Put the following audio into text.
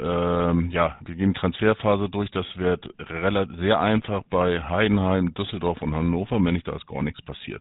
ähm, ja, wir gehen die Transferphase durch. Das wird relativ sehr einfach bei Heidenheim, Düsseldorf und Hannover, wenn nicht da ist gar nichts passiert.